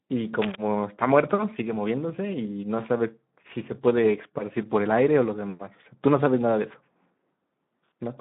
y como está muerto, sigue moviéndose y no sabes si se puede esparcir por el aire o lo demás. O sea, tú no sabes nada de eso, ¿no?